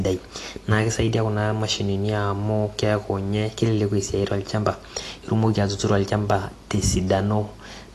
naa ekisaidia Kuna mashinni amu keeku, ninye kilepu esiai tolchampa, itumoki atuturo olchampa tesidano.